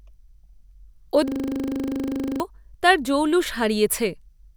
ও তার জৌলুস হারিয়েছে